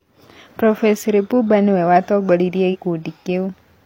Prof. Lipumba nĩwe watongoririe gĩkundi kĩu.